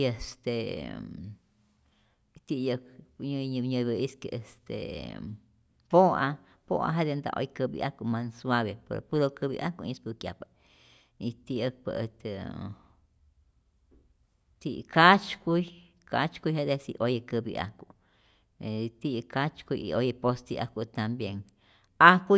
estemm- ti'yäk nyäyi nyäyi itke po'a po'a jete nta oye käpi'ajku man suave, pero puro käpi'ajku ispäjkyapa't y ti'yäkpä est ti katzykuy katzykuy jete si oye käpi'ajku y tiyäk katzykuy y oye posti'ajku tambien, ajkuy